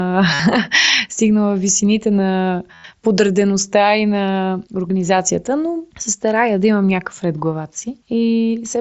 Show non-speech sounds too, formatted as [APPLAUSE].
[LAUGHS] стигнала висините на подредеността и на организацията, но се старая да имам някакъв ред главата си. И все